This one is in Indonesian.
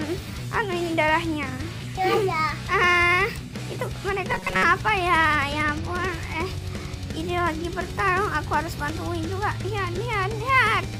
anu ini darahnya ya, ya. ah itu mereka kenapa ya ya ampun ini lagi bertarung aku harus bantuin juga lihat lihat lihat